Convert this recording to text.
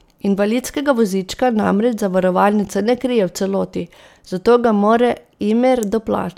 Invalidskega vozička namreč zavarovalnica ne krije v celoti, zato ga mora Imer doplačati.